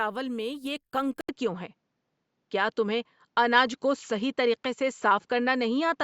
چاول میں یہ کنکر کیوں ہے؟ کیا تمہیں اناج کو صحیح طریقے سے صاف کرنا نہیں آتا؟